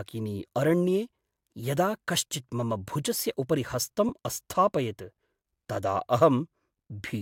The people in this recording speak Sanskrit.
एकाकिनि अरण्ये यदा कश्चित् मम भुजस्य उपरि हस्तम् अस्थापयत् तदा अहं